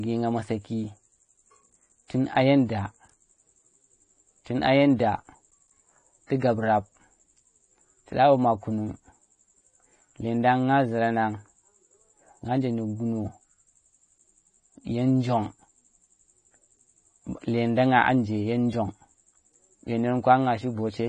nga masaki, tun a yen da tun a yen da tu gab rab`tu ɗa ɓa ma kunung, llendang nga zu̱ran nang, nganje nu guno yen njong llendang ngang a nje yen njong, ɓe nan kwa nga yi bote